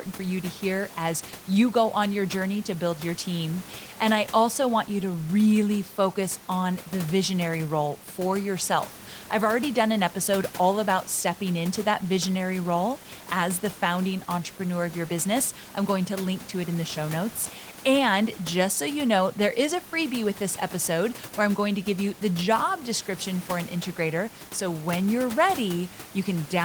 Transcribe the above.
for you to hear as you go on your journey to build your team. And I also want you to really focus on the visionary role for yourself. I've already done an episode all about stepping into that visionary role as the founding entrepreneur of your business. I'm going to link link to it in the show notes. And just so you know, there is a freebie with this episode where I'm going to give you the job description for an integrator. So when you're ready, you can